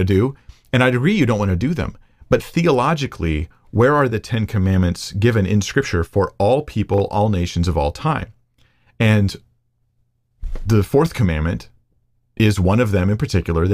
do. And I agree you don't want to do them. But theologically, where are the Ten Commandments given in Scripture for all people, all nations of all time? And the fourth commandment is one of them in particular